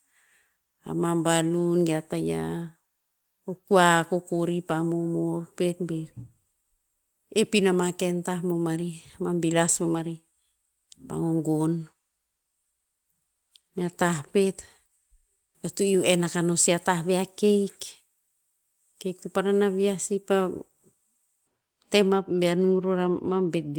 ama balloon ge a tayiah. Ko kua kokori pa momor pet bir ep ina ma ken tah bomarih. Ma biras bomarih, pa gogon. Mea tah pet, eo to iu en akah ino si a tah ve a cake. Cake to parana viah sih pa tem a, bear nung ror ama birthday.